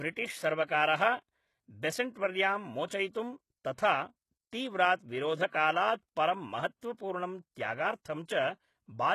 ब्रिटिश्सर्वकारः बेसन्ट्वर्यां मोचयितुं तथा तीव्रात् विरोधकालात् परं महत्त्वपूर्णं त्यागार्थं च